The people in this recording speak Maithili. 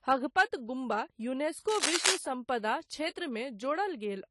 हघपत गुम्बा युनेस्को विश्व सम्पदा क्षेत्रमे जोड़ल गेल